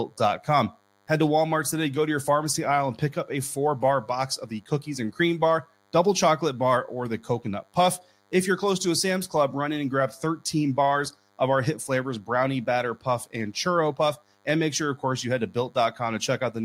built.com. Head to Walmart today, go to your pharmacy aisle and pick up a four bar box of the cookies and cream bar, double chocolate bar, or the coconut puff. If you're close to a Sam's Club, run in and grab 13 bars of our hit flavors, brownie batter puff and churro puff. And make sure, of course, you head to built.com to check out the